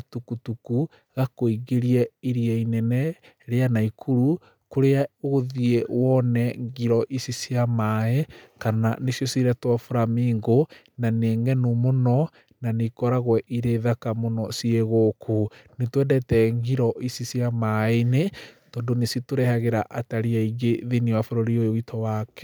gatukutuku, gakũingĩrie iria inene rĩa Nakuru, kũrĩa ũgũthiĩ wone ngiro ici cia maaĩ, kana nĩcio ciretwo flamingo, na nĩ ng'enu mũno, na nĩ ikoragwo irĩ thaka mũno ciĩ gũkũ. Nĩ twendete ngiro ici cia maaĩ-inĩ, tondũ nĩ citũrehagĩra atarii aingĩ thĩiniĩ wa bũrũri ũyũ witũ wa